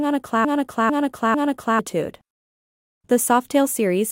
attitude. The Softail series